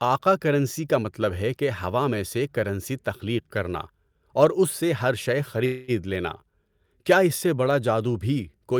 آقا کرنسی کا مطلب ہے کہ ہوا میں سے کرنسی تخلیق کرنا اور اس سے ہر شئے خرید لینا۔ کیا اس سے بڑا جادو بھی کوئی